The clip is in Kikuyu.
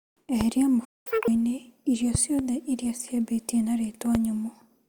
Eheria mũbango-inĩ irio ciothe iria ciambĩtie na rĩtwa nyũmũ.